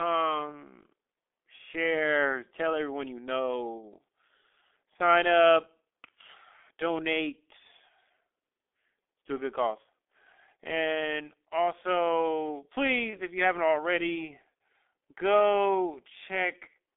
Share, tell everyone you know. Sign up, donate. It's to a good cause. And also, please, if you haven't already, go check,